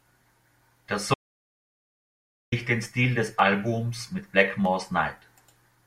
Der "Sonic verglich den Stil des Albums mit Blackmore’s Night.